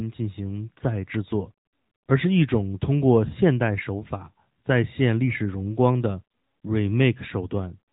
进行再制作，而是一种通过现代手法再现历史荣光的 remake 手段。